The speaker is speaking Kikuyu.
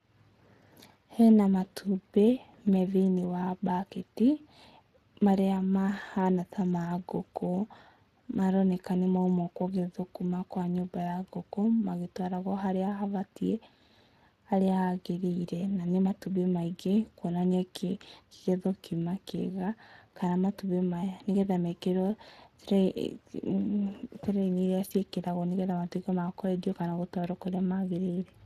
Hena matumbĩ me thĩiniĩ wa mbaketi, marĩa mahana ta ma ngũkũ, maroneka nĩ mauma kũgethwo kuma nyũmba ya ngũkũ, magĩtwaragwo harĩa habatiĩ harĩa hagĩrĩire, na nĩ matumbĩ maingĩ, kuonania kĩgetho kiuma kĩega kana matumbĩ maya nĩgetha mekĩrwo tũre-inĩ iria ciĩkĩragwo, nĩgetha matuĩke ma kwendio kana gũtwarwo kũrĩa magĩrĩire.